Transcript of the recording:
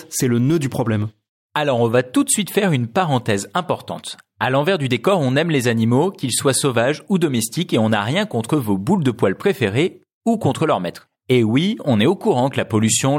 c'est le nœud du problème. Alors on va tout de suite faire une parenthèse importante. À l'envers du décor, on aime les animaux, qu'ils soient sauvages ou domestiques, et on n'a rien contre vos boules de poils préférées ou contre leur maître. Et oui, on est au courant que la pollution,